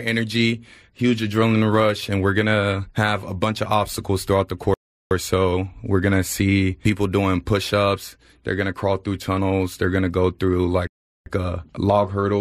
energy, huge adrenaline rush and we're going to have a bunch of obstacles throughout the course. So we're going to see people doing push ups. They're going to crawl through tunnels. They're going to go through like uh, log hurdles.